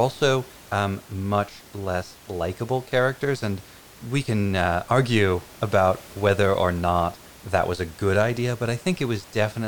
also um, much less likable characters, and we can uh, argue about whether or not that was a good idea, but I think it was definitely